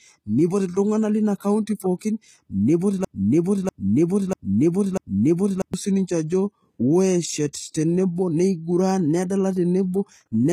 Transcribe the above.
neipot iltungana leina county pookin, neipot ilarikok sii ninche ajo, ore tenebo, neiguran, nedala tenebo.